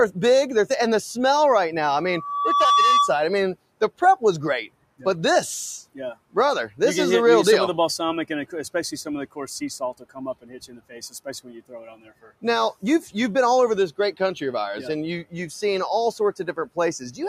big, they're th and the smell right now. I mean, we're talking inside. I mean, the prep was great. But this, yeah, brother, this is hit, the real deal. Some of the balsamic and especially some of the coarse sea salt will come up and hit you in the face, especially when you throw it on there for. Now you've you've been all over this great country of ours, yeah. and you you've seen all sorts of different places. Do you